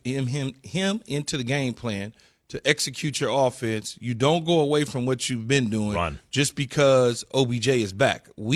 him him, him into the game plan to execute your offense. You don't go away from what you've been doing Run. just because OBJ is back.